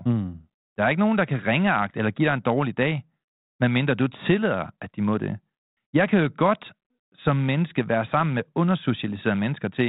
Mm. Der er ikke nogen, der kan ringe agt eller give dig en dårlig dag, medmindre du tillader, at de må det. Jeg kan jo godt som menneske være sammen med undersocialiserede mennesker til